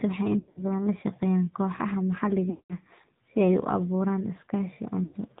waxay inta badan la shaqeeyaan kooxaha maxalliga ah si ay u abuuraan iskaashi cunto.